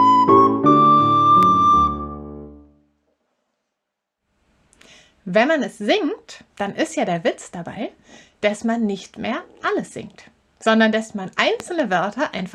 wenn man es singt, dann ist ja der Witz dabei, dass man nicht mehr alles singt, sondern dass man einzelne Wörter einfach